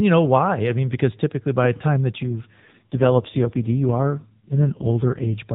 you know why? I mean, because typically by the time that you've developed COPD, you are in an older age